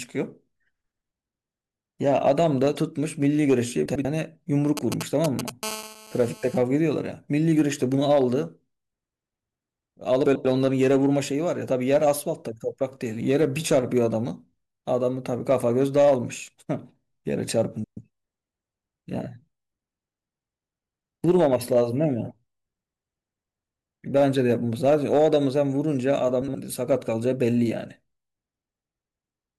çıkıyor. Ya adam da tutmuş milli güreşçiye bir tane yumruk vurmuş tamam mı? Trafikte kavga ediyorlar ya. Milli güreşte bunu aldı. Alıp böyle onların yere vurma şeyi var ya. Tabii yer asfalt tabii toprak değil. Yere bir çarpıyor adamı. Adamı tabii kafa göz dağılmış. Yere çarpın. Yani vurmaması lazım değil mi? Bence de yapmamız lazım. O adamı sen vurunca adamın sakat kalacağı belli yani.